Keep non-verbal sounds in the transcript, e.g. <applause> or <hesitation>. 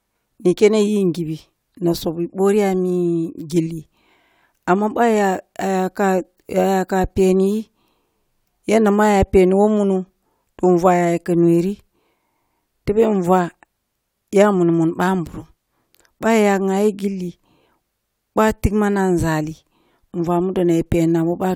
na ikene yib nghibi na subbi ɓori a mi gilli amma ɓoh a ya ka <hesitation> a yaka peni yi yadda mu a ya peni wo muno to nvuah ya khe noh ri tebe nvuah ya wuni mun ɓamburum ɓoh a ya naghi gilli ɓoh a tigh man a nzali nvuah mu do ya peniɓoh ba